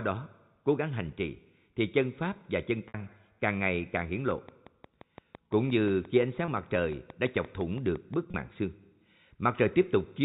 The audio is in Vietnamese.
đó cố gắng hành trì, thì chân Pháp và chân Tăng càng ngày càng hiển lộ. Cũng như khi ánh sáng mặt trời đã chọc thủng được bức màn xương, mặt trời tiếp tục